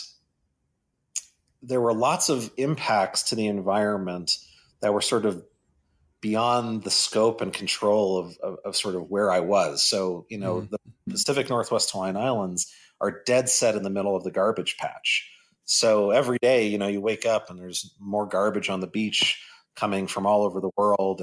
there were lots of impacts to the environment that were sort of beyond the scope and control of, of, of sort of where I was. So, you know, mm-hmm. the Pacific Northwest Hawaiian Islands are dead set in the middle of the garbage patch. So every day, you know, you wake up and there's more garbage on the beach coming from all over the world